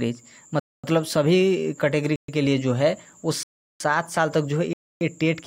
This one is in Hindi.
मतलब सभी कैटेगरी के लिए जो है वो सात साल तक जो है ये टेट की